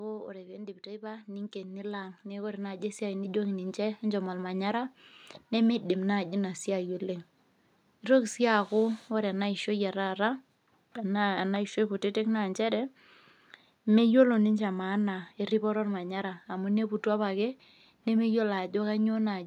ore pindip teipa ninken nilo ang neku ore naaji esiai nijioki ninche enchom olmanyara nemeidim naaji ina siai oleng kitoki sii aku ore ena ishoi etaata enaa ena ishoi kutitik naa nchere meyiolo ninche maana erripoto ormanyara amu ineputua apake nemeyiolo ajo kanyio naaji